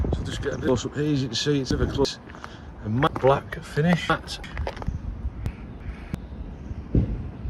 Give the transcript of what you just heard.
just get a bit of a close up here, as you can see it's a matte black finish.